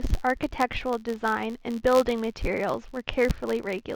architectural design and building materials were carefully